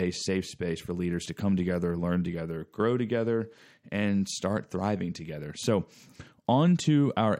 a safe space for leaders to come together, learn together, grow together, and start thriving together. So onto our